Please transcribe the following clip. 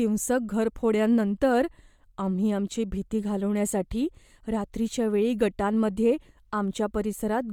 हिंसक घरफोड्यांनंतर, आम्ही आमची भीती घालवण्यासाठी रात्रीच्या वेळी गटांमध्ये आमच्या परिसरात